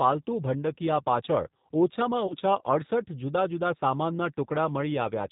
પાલતું ભંડકીયા પાછળ ઓછામાં ઓછા અડસઠ જુદા જુદા સામાનના ટુકડા મળી આવ્યા